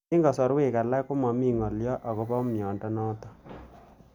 Eng'kasarwek alak ko mami ng'alyo akopo miondo notok